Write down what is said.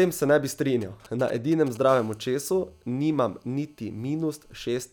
se ne bi strinjal, na edinem zdravem očesu nimam niti minus šest